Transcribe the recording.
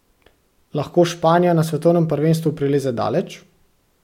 Lahko Španija na svetovnem prvenstvu prileze daleč?